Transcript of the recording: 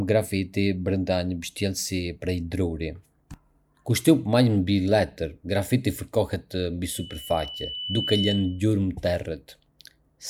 grafiti brenda një mbështjellësi prej druri. Kur shtyp majën mbi letër, grafiti fërkohet mbi sipërfaqe, duke lënë një gjurmë të errët.